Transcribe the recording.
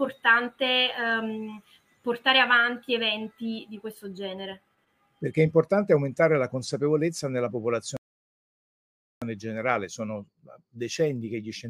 importante ehm, portare avanti eventi di questo genere? perché è importante aumentare la consapevolezza nella popolazione generale. Sono ah, decenni che gli